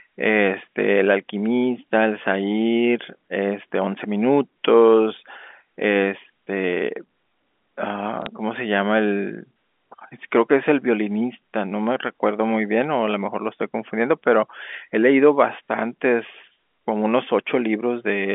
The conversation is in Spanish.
Este, El Alquimista, El Zahir, este, Once Minutos, este, ah, ¿cómo se llama? Es- Creo que es el violinista, no me recuerdo muy bien, o a lo mejor lo estoy confundiendo, pero he leído bastantes, como unos ocho libros de